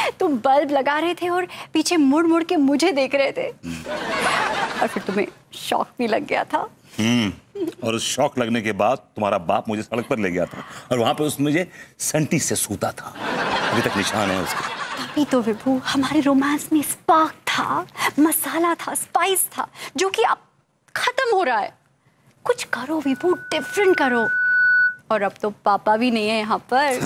तुम बल्ब लगा रहे थे और पीछे मुड़ मुड़ के मुझे देख रहे थे हम्म। और फिर तुम्हें शौक भी लग गया था हम्म और उस शौक लगने के बाद तुम्हारा बाप मुझे सड़क पर ले गया था और वहां पर उस मुझे संटी से सूता था अभी तक निशान है उसके तभी तो विभू हमारे रोमांस में स्पार्क था मसाला था स्पाइस था जो कि अब खत्म हो रहा है कुछ करो विभू डिफरेंट करो और अब तो पापा भी नहीं है यहाँ पर